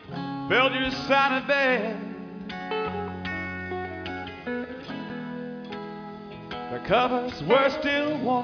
Felt your side of bed. The covers were still warm